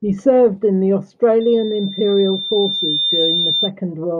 He served in the Australian Imperial Forces during the Second World